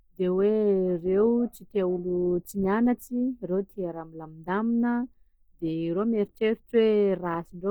de hoe reo tsy tia olo tsy nianatsy reo tia raha milamindamina, de reo mieritseritsy hoe race-ndreo